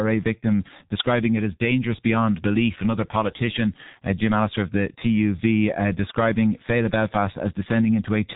victim describing it as dangerous beyond belief. Another politician, uh, Jim Allister of the TUV, uh, describing Féile Belfast as descending into a